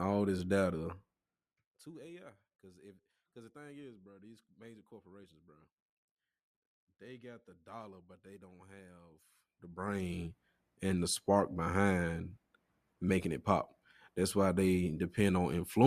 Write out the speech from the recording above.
all this data to AI. Because if because the thing is, bro, these major corporations, bro, they got the dollar, but they don't have the brain and the spark behind making it pop. That's why they depend on